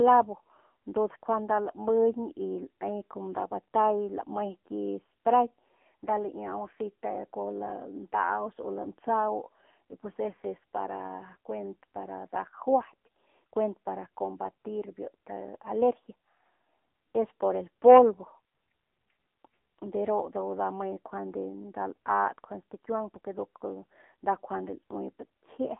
clavo ndu juande nda lamiñ lae como nda batay lame ki spray ni laiaau nda kute kuajau landauts u lantsau pues ese es para kuent para nda gajuayp kuent para conbatir biu alergia es por el polvo de ru ndu nda me njuande nda nat stakiuang porque nduk njuande nda lauip nkjiee.